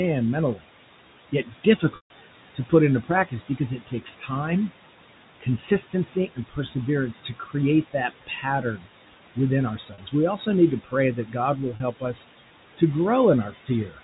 mentally, yet difficult to put into practice because it takes time, consistency, and perseverance to create that pattern within ourselves. We also need to pray that God will help us to grow in our fear